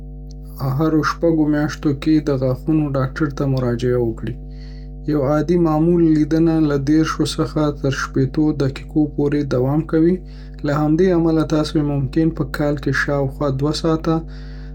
په هرو شپږو میاشتو کې د غاښونو ډاکټر ته مراجعه وکړي. یو عادي معمول لیدنه له دیرشو څخه تر شپیتو دقیقو پورې دوام کوي. له همدې امله، تاسو ممکن په کال کې شاوخوا دوه ساعته